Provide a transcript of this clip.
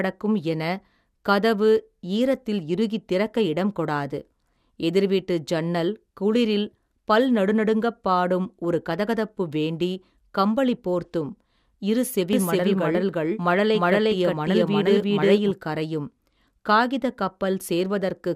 படபடக்கும் என் கதவு, ஈரத்தில் இறுகி திறக்க இடம் கொடாது, எதிர் வீட்டு சன்னல், குளிரில், பல் நடு நடுங்கப் பாடும் ஒரு கதகதப்பு வேண்டி கம்பளி போர்த்தும், இரு செவி மடல்கள், மழலை கட்டிய மணல் வீடு மழையில் கரையும், காகிதக் கப்பல் சேர்வதற்கு,